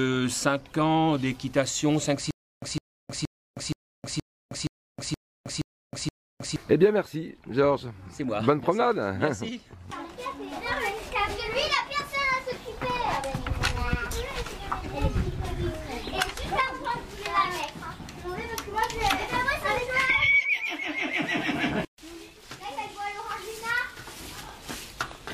de 5 ans d'équitation, 5-6 Eh bien, merci, Georges. C'est moi. Bonne promenade. Merci.